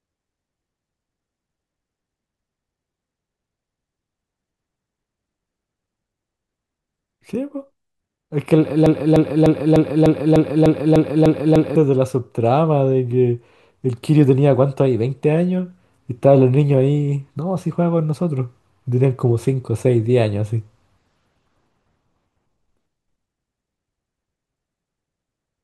Sí, pues. Es que la, de la subtrama, de que el Kirio tenía cuánto ahí, 20 años, y estaban los niños ahí, no, así juega con nosotros. Tenían como 5 6 10 años así.